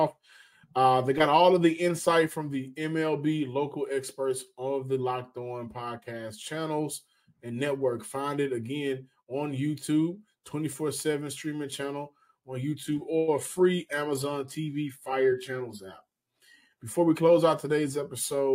off. Uh, they got all of the insight from the MLB local experts of the Locked On podcast channels and network. Find it again on YouTube, 24 7 streaming channel on YouTube or free Amazon TV Fire Channels app. Before we close out today's episode,